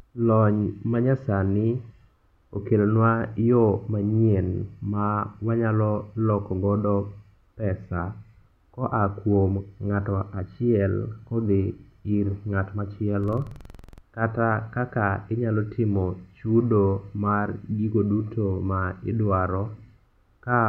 Lony manyasani okelonwa yo manyien ma wanyalo lokogodo pesa koa kuom ng'ato achiel kodhi ir ng'at machielo kata kaka inyalo timo chudo mar gigo duto ma idwaro ka